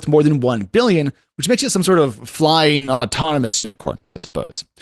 more than 1 billion, which makes it some sort of flying autonomous unicorn, I suppose.